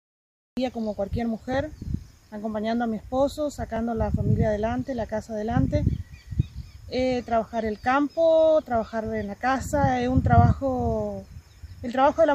días como cualquier mujer, acompañando a mi esposo, sacando la familia adelante, la casa adelante. Eh, trabajar el campo, trabajar en la casa, es un trabajo, el trabajo de la